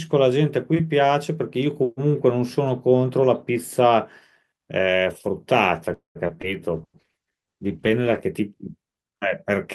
la gente a cui piace perché io comunque non sono contro la pizza eh, fruttata, capito? Dipende da che tipo. eh, perché